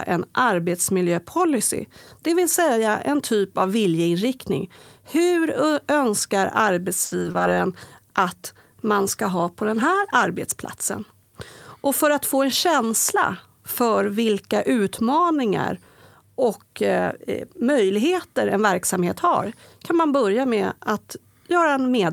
en arbetsmiljöpolicy. Det vill säga en typ av viljeinriktning. Hur önskar arbetsgivaren att man ska ha på den här arbetsplatsen? Och för att få en känsla för vilka utmaningar och eh, möjligheter en verksamhet har kan man börja med att göra en